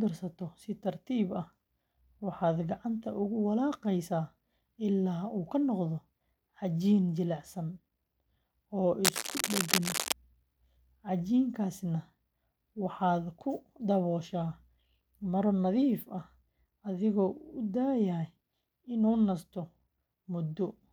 darsato si tartiib ah, waxaad gacanta ugu walaaqaysaa ilaa uu ka noqdo cajiin jilicsan oo isku dhagan, cajiinkaasna waxaad ku dabooshaa maro nadiif ah adigoo u daaya inuu nasto muddo,